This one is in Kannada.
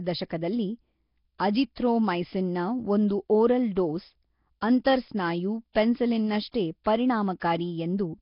ದಶಕದಲ್ಲಿ, ಅಜಿಥ್ರೊಮೈಸಿನ್‌ನ ಒಂದು ಓರಲ್ ಡೋಸ್, ಅಂತರ್‌ಸ್ನಾಯು ಪೆನ್ಸಿಲಿನ್‌ನಷ್ಟೇ ಪರಿಣಾಮಕಾರಿ ಎಂದು